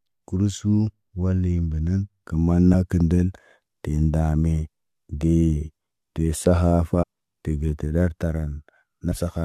Kurusuu wala i mbanan kəmanaa kə ndəl dee ndame. Dee, dee sahafa, deve tə ɗar taran, nap sahafa